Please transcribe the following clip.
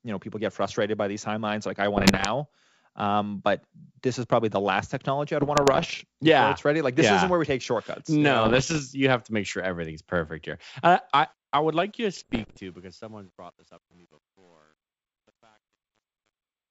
know people get frustrated by these timelines. Like I want it now, um, but this is probably the last technology I'd want to rush. Yeah, it's ready. Like this yeah. isn't where we take shortcuts. No, you know? this is you have to make sure everything's perfect here. Uh, I I would like you to speak to because someone's brought this up to me before the fact that nuclear technology